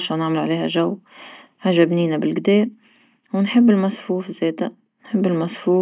نعمل عليها جو، حاجة بنينة بالقدا ونحب المسفوف زادة نحب المسفوف